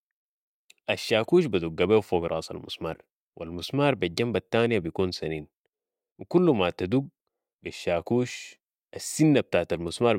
الشاكوش بدق بيو فوق راس المسمار و المسمار بي الجنابة التانية بيكون سنين و كل ما تدق بي الشاكوش السنة بتاعة المسمار